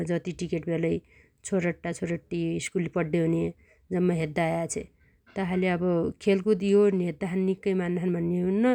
जती टिकट भयालै छोरट्टाटछोरट्टी, स्कुल पड्डेहुन्या जम्माइ हेद्द आयाछ्या । तासाइले अब खेलकुद यो हेद्दाछन् निक्कै मान्नाछन् भन्ने हुन्न